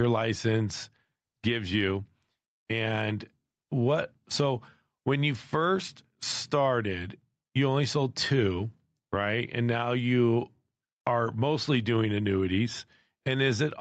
your license gives you. And what, so when you first started, you only sold two, right? And now you are mostly doing annuities. And is it